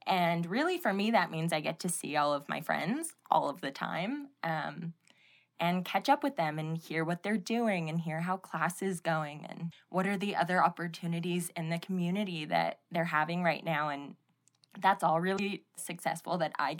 And really, for me, that means I get to see all of my friends all of the time um, and catch up with them and hear what they're doing and hear how class is going and what are the other opportunities in the community that they're having right now and that's all really successful that i